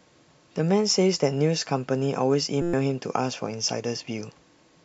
the man says that news companies always email him to ask for the insider's view